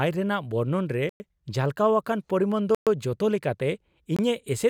ᱟᱭ ᱨᱮᱭᱟᱜ ᱵᱚᱨᱱᱚᱱ ᱨᱮ ᱡᱷᱟᱞᱠᱟᱣ ᱟᱠᱟᱱ ᱯᱚᱨᱤᱢᱟᱱ ᱫᱚ ᱡᱚᱛᱚ ᱞᱮᱠᱟᱛᱮ ᱤᱧᱮ ᱮᱥᱮᱫ